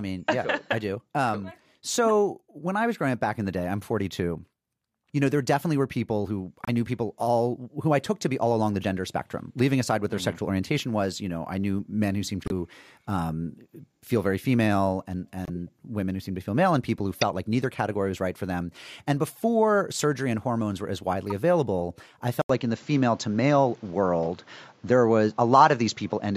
mean, yeah, I do. Um, so when I was growing up back in the day, I'm 42 you know, there definitely were people who I knew people all who I took to be all along the gender spectrum, leaving aside what their mm-hmm. sexual orientation was. You know, I knew men who seemed to um, feel very female and, and women who seemed to feel male and people who felt like neither category was right for them. And before surgery and hormones were as widely available, I felt like in the female to male world, there was a lot of these people ended